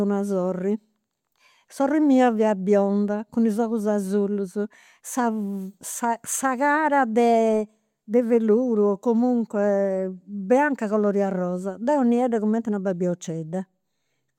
d'una sorri. Sorri mia fiat bionda cun is ogus azullus, sa sa cara de de veludu, comunque bianca color'e arrosa. Deu niedda cumenti una babiocedda,